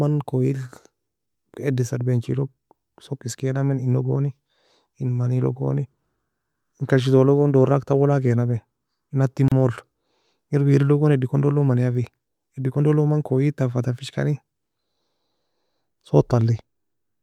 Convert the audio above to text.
man koyel eddi sarbaienchi log soka eskanami eno goni, en mani logoni en kashi toe log goni dorak tawuelak kenami, en attin mole, engir wireilgon eddi condonlog mania fe, eddi condonog man koyeig taffa taffij kani sotta alie.